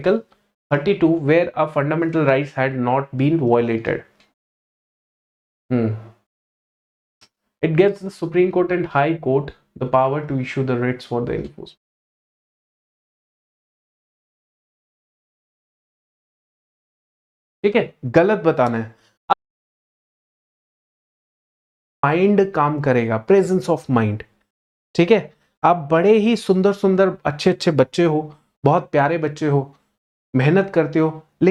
Article 32 where a fundamental right had not been violated it gets the supreme court and high court the power to issue the writs for the enforcement. ठीक है गलत बताना है mind काम करेगा presence of mind ठीक है आप बड़े ही सुंदर सुंदर अच्छे अच्छे बच्चे हो बहुत प्यारे बच्चे हो मेहनत करते हो